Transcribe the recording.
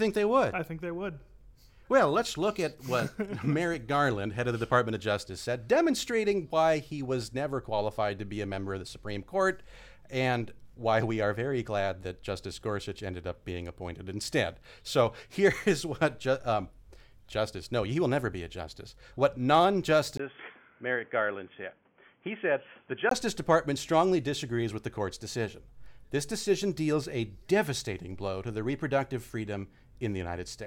think they would? I think they would. Well, let's look at what Merrick Garland, head of the Department of Justice, said, demonstrating why he was never qualified to be a member of the Supreme Court and why we are very glad that Justice Gorsuch ended up being appointed instead. So here is what ju- um, Justice, no, he will never be a justice, what non Justice Merrick Garland said. He said, The Justice Department strongly disagrees with the court's decision. This decision deals a devastating blow to the reproductive freedom in the United